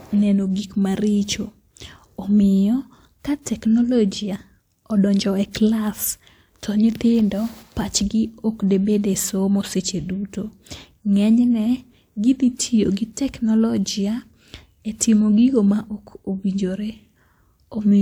neno gikma richo omiyo ka teknolojia odonjo e klas to nyithindo pachgi ok de bed e somo seche duto. Ng'enyne gidhi tiyo gi teknolojia e timo gigo ma ok owinjore omiyo